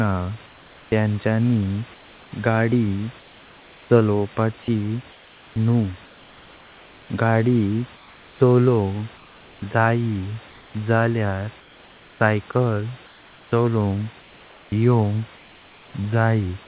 तेंच्यानी गाड़ी चळवपाची न्हू। गाडी चळोंग जयी झाल्यार सायकल चळोंग योंग जयी